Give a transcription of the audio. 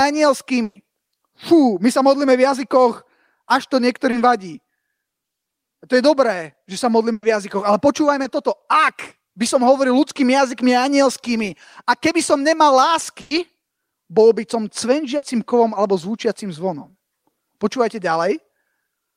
anielskými. Fú, my sa modlíme v jazykoch, až to niektorým vadí. To je dobré, že sa modlíme v jazykoch, ale počúvajme toto. Ak by som hovoril ľudskými jazykmi a anielskými a keby som nemal lásky, bol by som cvenžiacim kovom alebo zvúčiacim zvonom. Počúvajte ďalej.